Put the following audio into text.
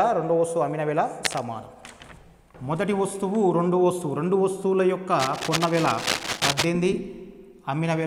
రెండో వస్తువు అమ్మిన వేళ సమానం మొదటి వస్తువు రెండు వస్తువు రెండు వస్తువుల యొక్క కొన్న వేళ పద్దెనిమిది అమ్మిన వేల